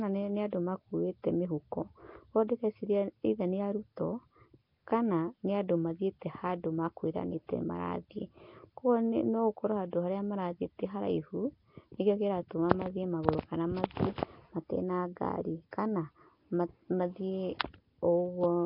nĩ andũ makuĩte mĩhuko. Ũguo ndĩreciria eitha nĩ arutwo kananĩ andũ mathiĩte handũ mekwiranĩte nĩ marathiĩ. Koguo no gũkorwo handũ harĩa marathiĩ ti haraihu nĩkĩo kĩratũma mathiĩ magũrũ kana mathiĩ matarĩ na ngari, kana mathiĩ o ũguo